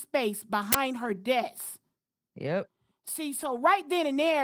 space behind her desk. Yep. See, so right then and there,